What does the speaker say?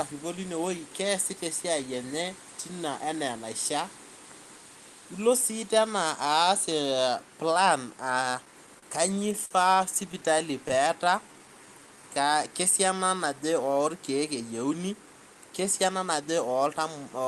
ilaprripok linewuei keesita esiai enye tina enaa enaishia ilo sii tena aas eh plan uh kanyio ifaa sipitali peeta kaa kesiana naje orkeek eyieuni kesiana naje oltam kesiana